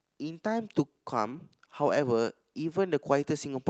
in time to come however even the quieter